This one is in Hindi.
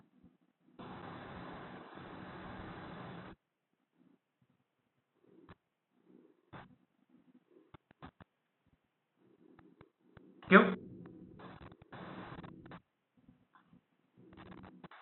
क्यों